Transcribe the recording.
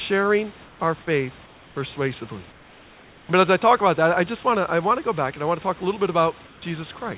sharing our faith persuasively. But as I talk about that, I just want to I want to go back and I want to talk a little bit about Jesus Christ.